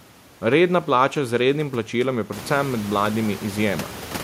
Redna plača z rednim plačilom je predvsem med mladimi izjema.